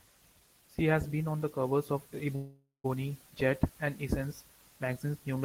She has been on the covers of "Ebony", "Jet", and "Essence" magazines numerous